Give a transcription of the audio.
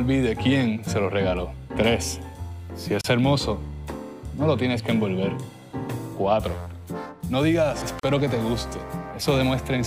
olvide quién se lo regaló. 3. Si es hermoso, no lo tienes que envolver. 4. No digas espero que te guste. Eso demuestra